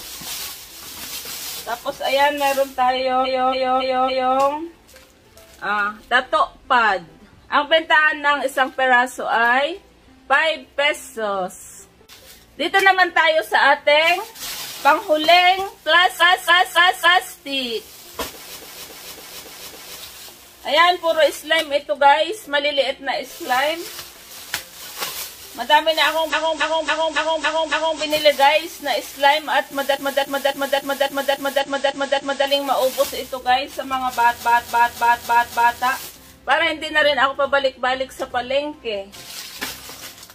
Tapos ayan, meron tayong ah, tato pad. Ang bentahan ng isang peraso ay 5 pesos. Dito naman tayo sa ating panghuling plastic. Ayan, puro slime ito guys. Maliliit na slime. Madami na akong binili guys na slime at madaling maubos ito guys sa mga bata. Para hindi na rin ako pabalik-balik sa palengke.